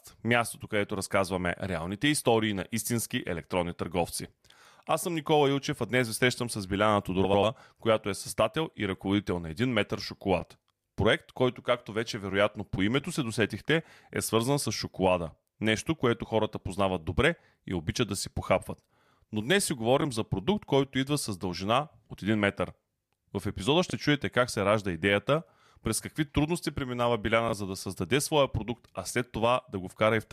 мястото, където разказваме реалните истории на истински електронни търговци. Аз съм Никола Илчев, а днес ви срещам с Биляна Тодорова, която е състател и ръководител на 1 метър шоколад. Проект, който както вече вероятно по името се досетихте, е свързан с шоколада. Нещо, което хората познават добре и обичат да си похапват. Но днес си говорим за продукт, който идва с дължина от 1 метър. В епизода ще чуете как се ражда идеята – през какви трудности преминава Биляна, за да създаде своя продукт, а след това да го вкара и в